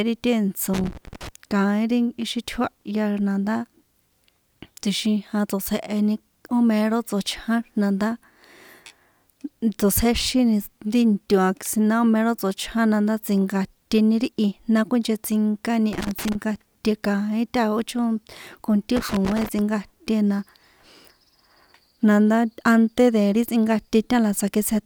ri tèntso̱ kaín ri ixi tjóahya na ndá tsjixijan tsotsjeheni ó mero tsochján na ndá tsotsjexini ri into a siná ó mero tsochján na ndá tsꞌenkaṭe ri ijna kuinchetsinkani a tsinkate kaín taha ó chónt con ti xroe̱n tsinkate na na ndá ante de ri tsinkate taha la tsakitsjetóheni